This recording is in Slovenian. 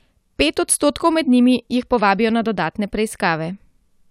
Pet odstotkov med njimi jih povabijo na dodatne preiskave.